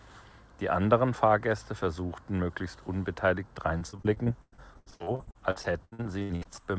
Die anderen Fahrgäste versuchten möglichst unbeteiligt dreinzublicken, so als hätten sie nichts